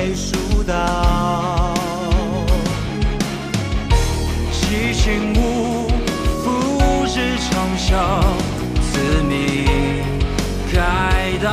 数道？七情无复日长啸，此命该当